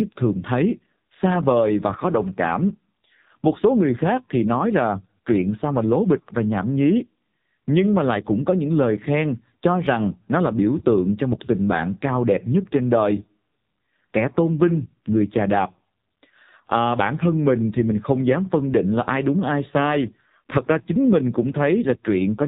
thường thấy, xa vời và khó đồng cảm. Một số người khác thì nói là truyện sao mà lố bịch và nhảm nhí. Nhưng mà lại cũng có những lời khen cho rằng nó là biểu tượng cho một tình bạn cao đẹp nhất trên đời. Kẻ tôn vinh, người chà đạp. À, bản thân mình thì mình không dám phân định là ai đúng ai sai, Thật ra chính mình cũng thấy là truyện có